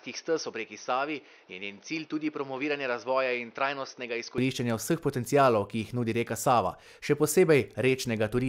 stez ob reki Savi je njen cilj tudi promoviranje razvoja in trajnostnega izkoriščanja vseh potencialov, ki jih nudi reka Sava, še posebej rečnega